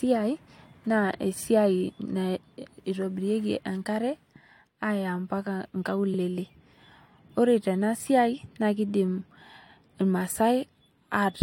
siai naa esiai naitobiriekii enkaree ayaa mpakaa ee nkaulele, oree teenaa siai naa keidim lmaasai